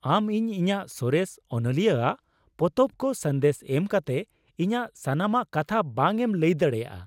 ᱟᱢ ᱤᱧ ᱤᱧᱟᱹᱜ ᱥᱚᱨᱮᱥ ᱚᱱᱚᱞᱤᱭᱟᱹᱟᱜ ᱯᱚᱛᱚᱵ ᱠᱚ ᱥᱟᱸᱫᱮᱥ ᱮᱢ ᱠᱟᱛᱮ ᱤᱧᱟᱹᱜ ᱥᱟᱱᱟᱢᱟᱜ ᱠᱟᱛᱷᱟ ᱵᱟᱝ ᱮᱢ ᱞᱟᱹᱭ ᱫᱟᱲᱮᱹᱭᱟᱜᱼᱟ ᱾